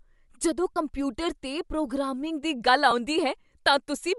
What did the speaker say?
ਜਦੋਂ ਕੰਪਿਊਟਰ 'ਤੇ ਪ੍ਰੋਗਰਾਮਿੰਗ ਦੀ ਗੱਲ ਆਉਂਦੀ ਹੈ ਤਾਂ ਤੁਸੀਂ